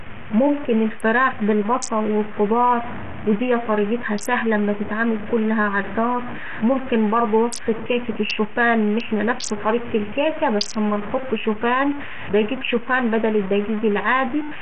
ممكن الفراخ بالبصل والخضار ودي طريقتها سهلة أما تتعمل كلها على النار، وممكن برضه وصفة كيكة الشوفان إحنا نفس طريقة الكيكة بس أما نحط شوفان دقيق شوفان بدل الدقيق العادي،